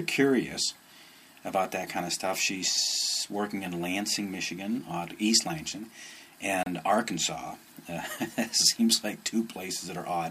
curious about that kind of stuff, she's working in Lansing, Michigan, odd East Lansing, and Arkansas. Uh, seems like two places that are odd,